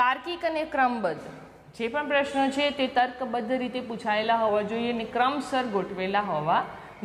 તાર્કિક અને ક્રમબદ્ધ જે પણ પ્રશ્નો છે તે તર્કબદ્ધ રીતે પૂછાયેલા હોવા જોઈએ અને ક્રમસર ગોઠવેલા હોવા